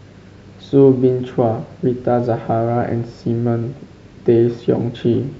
Soo Bin Chua Rita Zahara and Simon Tay Seong Chee